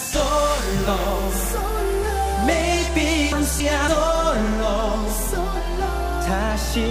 솔로